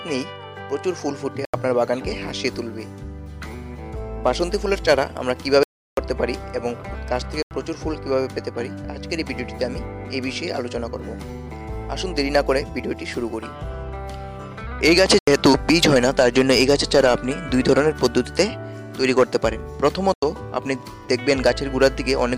যত্নেই প্রচুর ফুল ফুটে আপনার বাগানকে হাসিয়ে তুলবে বাসন্তী ফুলের চারা আমরা কিভাবে করতে পারি এবং গাছ থেকে প্রচুর ফুল কিভাবে পেতে পারি আজকের এই ভিডিওটিতে আমি এই বিষয়ে আলোচনা করব আসুন দেরি না করে ভিডিওটি শুরু করি এই গাছে যেহেতু বীজ হয় না তার জন্য এই গাছের চারা আপনি দুই ধরনের পদ্ধতিতে তৈরি করতে পারেন প্রথমত আপনি দেখবেন গাছের গোড়ার দিকে